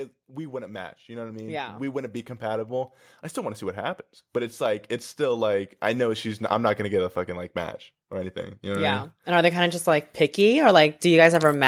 it, we wouldn't match. You know what I mean? Yeah, we wouldn't be compatible. I still want to see what happens, but it's like it's still like I know she's. Not, I'm not gonna get a fucking like match or anything. You know? yeah. I mean? And are they kind of just like picky or like do you guys ever match